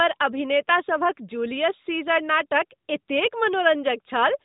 अभिनेता सभक Julius Caesar नाटक एतेक मनोरञ्जक छल